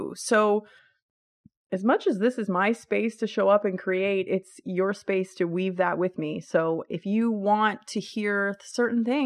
So, as much as this is my space to show up and create, it's your space to weave that with me. So if you want to hear certain